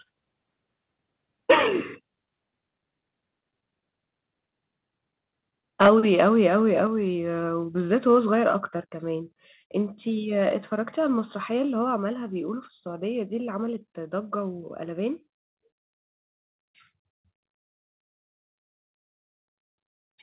قوي قوي قوي قوي وبالذات وهو صغير اكتر كمان انتي آه، اتفرجتي على المسرحيه اللي هو عملها بيقولوا في السعوديه دي اللي عملت ضجه وقلبان في